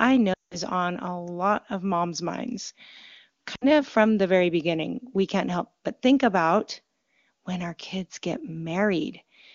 I know is on a lot of moms' minds. Kind of from the very beginning, we can't help but think about when our kids get married.